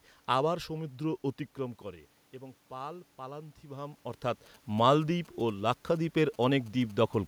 আবার সমুদ্র অতিক্রম করে এবং পাল পালান্থিভাম অর্থাৎ মালদ্বীপ ও লাক্ষাদ্বীপের অনেক দ্বীপ দখল